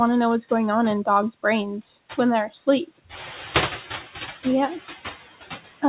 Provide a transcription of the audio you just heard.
want to know what's going on in dogs' brains when they're asleep. So yeah.